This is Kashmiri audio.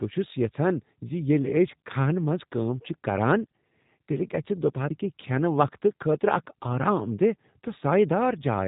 چُھس یژھان ز ییٚلہ أسۍ کھہن منٛز کٲم چھ کران تیٚلہ گژھہِ دُپہرٕ كہِ کھٮ۪ن وقفہٕ خٲطرٕ اکھ آرام دہ تہٕ سایہٕ دار جاے